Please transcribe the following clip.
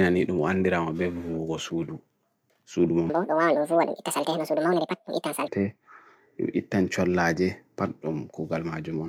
nani nw'n wanda niraw mabye bw'n waw suulu. Suulu mbo, nw'n waw nn'n waw nn'n waw nn'n ita salte. Nn'n suulu maw nn'n ripat, n'n ita salte. N'n ita nchor lage, part n'n kougal majumon.